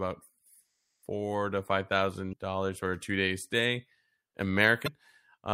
about four to five thousand dollars for a two day stay, American.